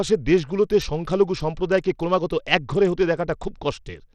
দেশগুলোতে সংখ্যালঘু সম্প্রদায়কে ক্রমাগত একঘরে হতে দেখাটা খুব কষ্টের।